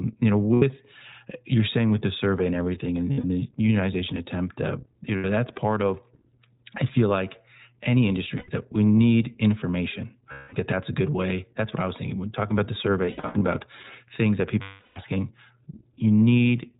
you know with you're saying with the survey and everything and, and the unionization attempt uh, you know that's part of i feel like any industry that we need information that that's a good way that's what i was thinking when talking about the survey talking about things that people asking you need